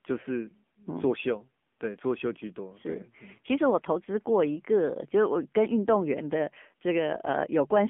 就是作秀，对，作秀居多。对，其实我投资过一个，就是我跟运动员的这个呃有关